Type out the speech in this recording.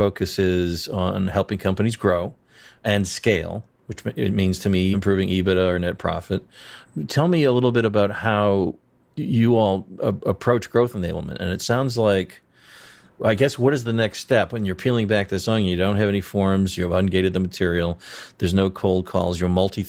focus is on helping companies grow and scale, which it means to me improving EBITDA or net profit. Tell me a little bit about how you all a- approach growth enablement. And it sounds like, I guess, what is the next step when you're peeling back this onion? You don't have any forms, you have ungated the material, there's no cold calls, you're multi